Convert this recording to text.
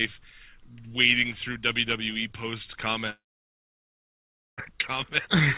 life wading through WWE post comments Mark comments